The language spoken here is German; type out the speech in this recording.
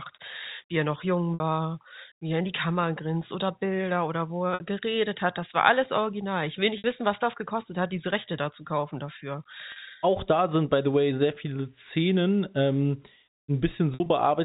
wie er noch jung war, wie er in die Kamera grinst oder Bilder oder wo er geredet hat. Das war alles original. Ich will nicht wissen, was das gekostet hat, diese Rechte da zu kaufen dafür. Auch da sind, by the way, sehr viele Szenen ähm, ein bisschen so bearbeitet,